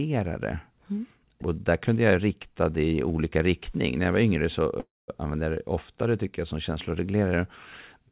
Mm. Och där kunde jag rikta det i olika riktning. När jag var yngre så använde jag det oftare tycker jag som känsloreglerare.